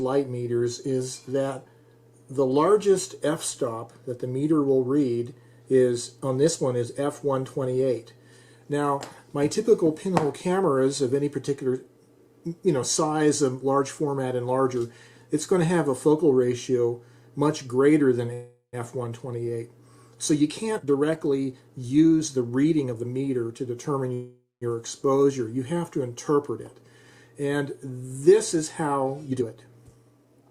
light meters is that the largest f-stop that the meter will read is on this one is f128. Now, my typical pinhole cameras of any particular you know, size of large format and larger, it's going to have a focal ratio much greater than F128. So you can't directly use the reading of the meter to determine your exposure. You have to interpret it. And this is how you do it.